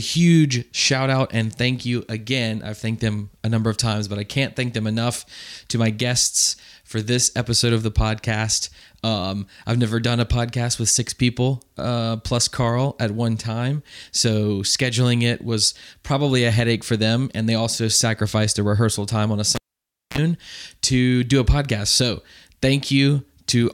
huge shout out and thank you again. I've thanked them a number of times, but I can't thank them enough to my guests for this episode of the podcast. Um, I've never done a podcast with six people uh, plus Carl at one time, so scheduling it was probably a headache for them, and they also sacrificed a rehearsal time on a Sunday afternoon to do a podcast. So thank you to